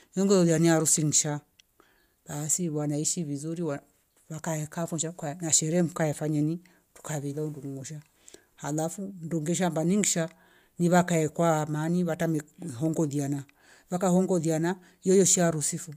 hungwe ulania harusi nsha basi wanaishi vizuri wa- wakaya kavusha kwaya na hserehe mkaya fanya ni tukalilo ndungusha alafu ndungesha baningsha nivakae kwaa amani vatem mek gwihongoliana wakahongoliana yewu sha harusi fo